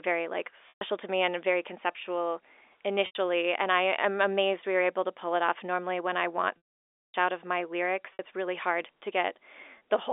very like special to me and very conceptual initially. And I am amazed we were able to pull it off. Normally, when I want out of my lyrics, it's really hard to get the whole